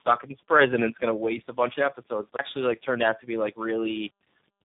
stuck in this prison. and It's going to waste a bunch of episodes." But actually like turned out to be like really